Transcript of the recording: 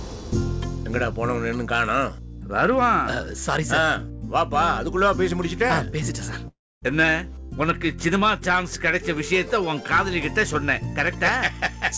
எங்கடா போனவனு காணோம் வருவான் சாரி சார் வாப்பா அதுக்குள்ள பேசி முடிச்சிட்டேன் பேசிட்டேன் சார் என்ன உனக்கு சினிமா சான்ஸ் கிடைச்ச விஷயத்த உன் காதலி கிட்ட சொன்னேன் கரெக்டா